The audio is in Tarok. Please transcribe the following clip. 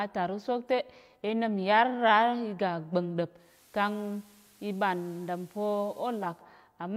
atarusok te inim yar har iga gbəng ɗəp kang iɓan dompa̱ olak ama